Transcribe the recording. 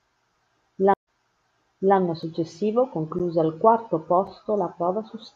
L'anno successivo concluse al quarto posto la prova su